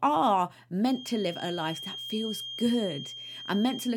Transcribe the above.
are meant to live a life that feels good. I'm meant to look